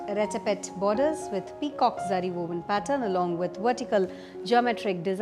rettapet borders with peacock zari woven pattern along with vertical geometric